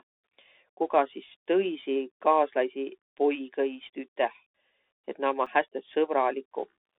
ku ka sis tõisi kaaslaisi poigõ iist üteh. Et nä ommaq häste sõbraliguq.